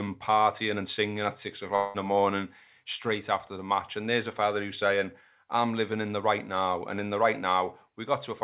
him partying and singing at six o'clock the morning straight after the match. And there's a father who's saying, I'm living in the right now. And in the right now, we got to a